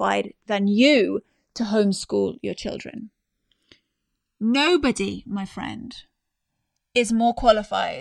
than you to homeschool your children. Nobody, my friend, is more qualified